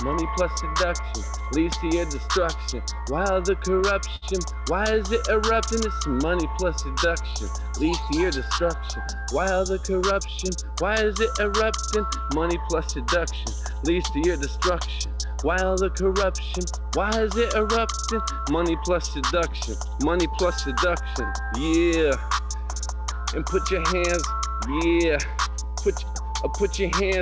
Money plus seduction leads to your destruction. Why all the corruption, why is it erupting? It's money plus seduction leads to your destruction. Why all the corruption, why is it erupting? Money plus seduction leads to your destruction. Why all the corruption, why is it erupting? Money plus seduction, money plus seduction, yeah. And put your hands, yeah. Put your or uh, put your hands